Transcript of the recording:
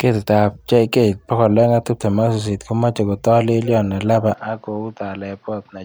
Ketitab JK228 komoche kotolelion nelaba ak kou telebot